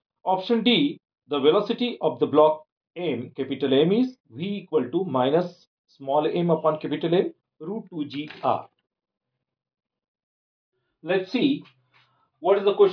Option D, the velocity of the block M capital M is V equal to minus small m upon capital M root 2gr. Let's see what is the question